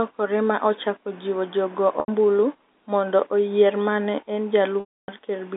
olokore ma ochako jiwo jo go ombulu mondo ayier mane en jalup mar ker